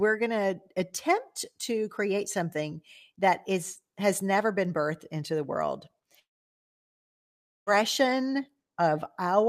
we're going to attempt to create something that is has never been birthed into the world. expression of